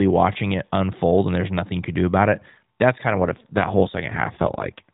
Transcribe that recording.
watching it unfold and there's nothing you could do about it that's kind of what that whole second half felt like